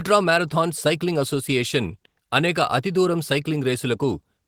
ultra marathon cycling association అనేక అతి దూరం సైక్లింగ్ రేసులకు